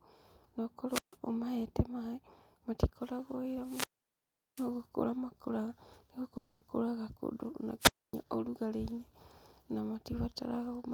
na ũkorwo ũmahete maaĩ, matikoragwo wĩra nogũkũra makũraga, nĩgũkorwo makũraga kũndũ ona ũrugarĩ-inĩ na matibataraga